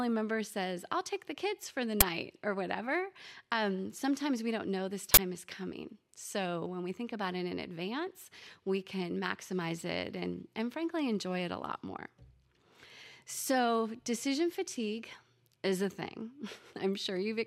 member says, I'll take the kids for the night or whatever. Um, sometimes we don't know this time is coming. So when we think about it in advance, we can maximize it and, and frankly enjoy it a lot more. So, decision fatigue is a thing. I'm sure you've